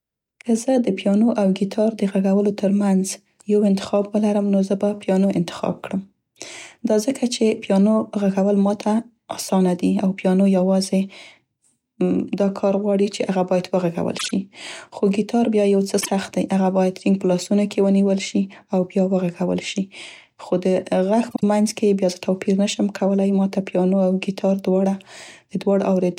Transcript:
که زه د پیانو او ګیتار د غږولو تر منځ یو انتخاب ولرم نو زه به پیانو انتخاب کړم. دا ځکه چې پیانو غږول ماته اسانه دي او پیانو یوازې دا کار غواړي چې هغه باید وغږول شي. خو ګیتار بیا یو څه سخت دی. هغه باید ټينګ په لاسونو کې ونیول شي او بیا وغږول شي. خو د غږ په منځ کې یې بیا زه توپير نشم کولای، ماته پیانو او ګیتار دواړه، د دواړو اوریدل